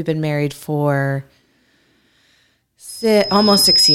been married for si- almost six